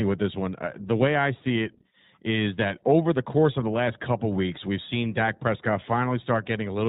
with this one. Uh, the way I see it is that over the course of the last couple weeks, we've seen Dak Prescott finally start getting a little